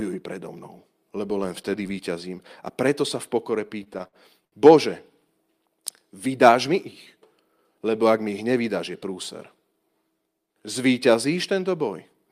predo mnou, lebo len vtedy výťazím. A preto sa v pokore pýta, Bože, vydáš mi ich, lebo ak mi ich nevydáš, je prúser. Zvíťazíš tento boj?